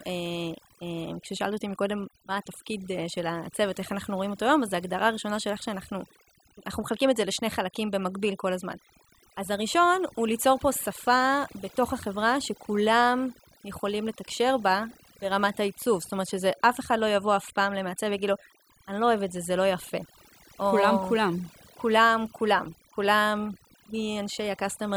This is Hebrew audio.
אה, אמ, כששאלת אותי מקודם מה התפקיד אה, של הצוות, איך אנחנו רואים אותו היום, אז ההגדרה הראשונה של איך שאנחנו, אנחנו מחלקים את זה לשני חלקים במקביל כל הזמן. אז הראשון הוא ליצור פה שפה בתוך החברה שכולם יכולים לתקשר בה ברמת העיצוב. זאת אומרת שזה, אף אחד לא יבוא אף פעם למעצב ויגיד לו, אני לא אוהב את זה, זה לא יפה. כולם, או, כולם. כולם, כולם. כולם מאנשי ה-customer